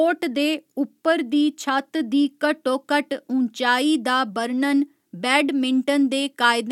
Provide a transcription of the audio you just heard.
court दे उप्पर दी छत दी घट्टोघट्ट ऊँचाई दा बर्णन बैडमिँटन दे कायदें